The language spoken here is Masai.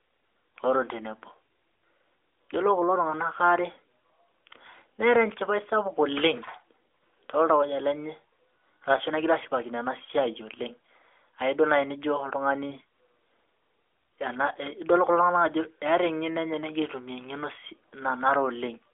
otoni tenebo ore kulo tung'ana are netaa enchipai sapuk oleng too iltauja lenye ashu negira ashipakino ena siai oleng aa edol nijo edol ajoo etaa kulo tung'ana eng'eno negira aitumia eng'eno nanare oleng